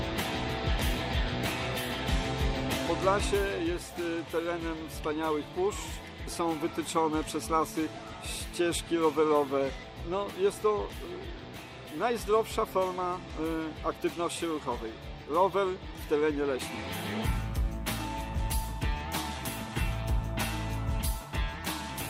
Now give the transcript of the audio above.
Podlasie jest y, terenem wspaniałych puszcz, są wytyczone przez lasy ścieżki rowerowe, no, jest to y, najzdrowsza forma y, aktywności ruchowej. Rower w terenie leśnym.